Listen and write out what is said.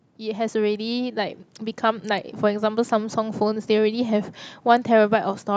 it has already like become like for example Samsung phones they already have one terabyte of